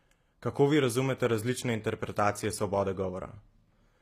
Kako vi razumete različne interpretacije svobode govora?